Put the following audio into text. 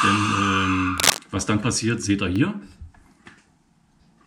Denn ähm, was dann passiert, seht ihr hier.